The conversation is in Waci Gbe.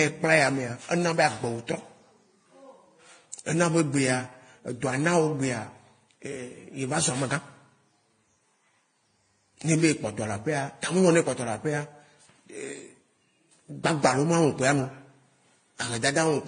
yi kpla ya mea, ena be agbewò trɔ, ena be egbea, edɔa na be egbea, eva zu amegã. Ne nye be ekpɔtɔ le aƒea, ta menyo ne ekpɔtɔ le aƒea, gbagbalo ma me kpo ya nɔ. Ahedada ma me